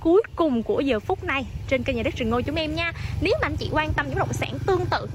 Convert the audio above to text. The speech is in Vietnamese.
cuối cùng của giờ phút này trên kênh nhà đất Trường Ngôi chúng em nha Nếu mà anh chị quan tâm những bất động sản tương tự